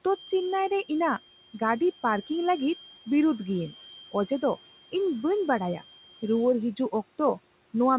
ᱪᱮᱱᱱᱟᱭ ᱨᱮ ᱤᱧᱟᱹᱜ ᱜᱟᱹᱰᱤ ᱯᱟᱨᱠᱤᱝ ᱞᱟᱹᱜᱤᱫ ᱵᱤᱨᱩᱫ ᱜᱤᱭᱟᱹᱧ ᱚᱡᱮᱫᱚ ᱤᱧ ᱵᱟᱹᱧ ᱵᱟᱰᱟᱭᱟ ᱨᱩᱣᱟᱹᱲ ᱦᱤᱡᱩᱜ ᱚᱠᱛᱚ ᱱᱚᱶᱟ